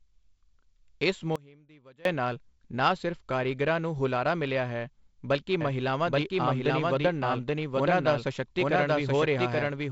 ਇਸ ਨਾਲ ਨਾ ਸਿਰਫ਼ ਕਾਰੀਗਰਾਂ ਨੂੰ ਹੁਲਾਰਾ ਮਿਲਿਆ ਹੈ, ਬਲਕਿ ਮਹਿਲਾਵਾਂ ਦੀ ਆਮਦਨੀ ਵਧਣ ਨਾਲ ਉਨ੍ਹਾਂ ਦਾ ਸਸ਼ਕਤੀਕਰਣ ਵੀ ਹੋ ਰਿਹਾ ਹੈ।